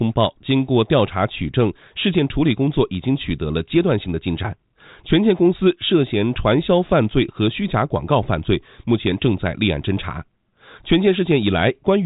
通报，经过调查取证，事件处理工作已经取得了阶段性的进展。权健公司涉嫌传销犯罪和虚假广告犯罪，目前正在立案侦查。权健事件以来，关于